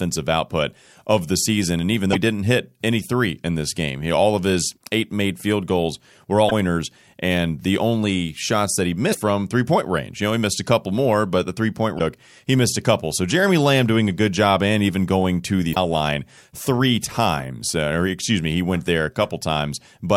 offensive output of the season. And even didn't hit any three in this game, he, all of his eight made field goals were all pointers. And the only shots that he missed from three point range. You know, he missed a couple more, but the three point took, he missed a couple. So Jeremy Lamb doing a good job and even going to the foul line three times. Uh, or excuse me, he went there a couple times,